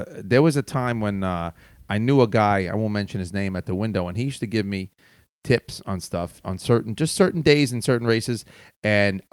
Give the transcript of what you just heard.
there was a time when uh, I knew a guy. I won't mention his name at the window, and he used to give me tips on stuff on certain just certain days in certain races. And